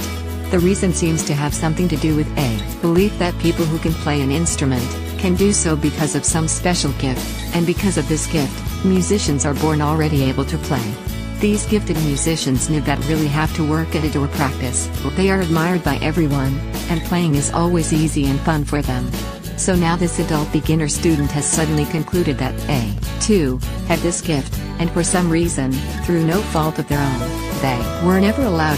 The reason seems to have something to do with a belief that people who can play an instrument can do so because of some special gift, and because of this gift, musicians are born already able to play. These gifted musicians knew that really have to work at it or practice. They are admired by everyone, and playing is always easy and fun for them. So now this adult beginner student has suddenly concluded that A, 2, had this gift, and for some reason, through no fault of their own, they were never allowed